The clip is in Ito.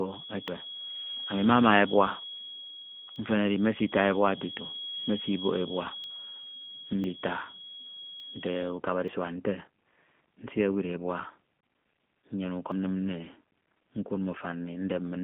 etibe. Ami mama ebua, mfen edi mesita ebua tutu mesibok ebua nsita nte ukabara isua nte nsi nwewid ebua nyenne ukọm nnim nno e nkud mm'ufan mmi ndep mmin